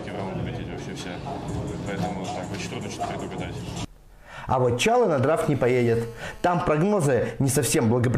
раунд улететь вообще все. Поэтому так, очень трудно что-то предугадать. А вот Чалы на драфт не поедет. Там прогнозы не совсем